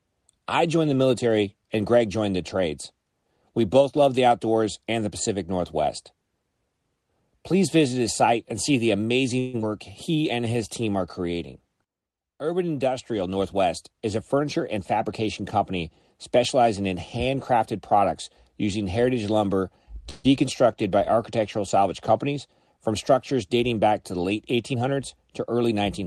I joined the military, and Greg joined the trades. We both love the outdoors and the Pacific Northwest. Please visit his site and see the amazing work he and his team are creating. Urban Industrial Northwest is a furniture and fabrication company specializing in handcrafted products using heritage lumber deconstructed by architectural salvage companies from structures dating back to the late 1800s to early